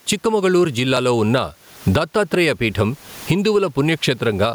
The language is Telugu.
చిక్కమగళూరు జిల్లాలో ఉన్న దత్తాత్రేయ పీఠం హిందువుల పుణ్యక్షేత్రంగా